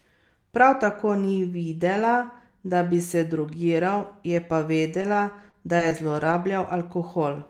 Prav tako ni videla, da bi se drogiral, je pa vedela, da je zlorabljal alkohol.